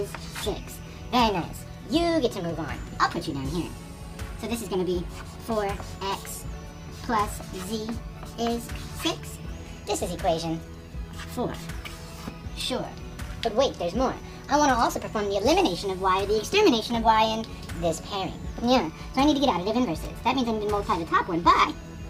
6. Very nice. You get to move on. I'll put you down here. So this is going to be 4x plus z is 6. This is equation 4. Sure. But wait, there's more. I want to also perform the elimination of y or the extermination of y in this pairing. Yeah, so I need to get additive inverses. That means I need to multiply the top one by